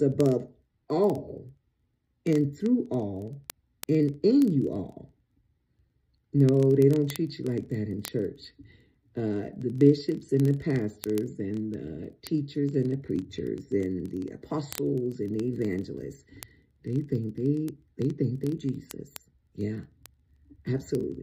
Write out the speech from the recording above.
above all and through all and in you all. No, they don't treat you like that in church uh, the bishops and the pastors and the teachers and the preachers and the apostles and the evangelists, they think they, they think they Jesus. Yeah, absolutely